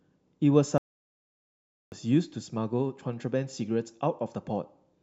it was was used to smuggle contraband cigarettes out of the port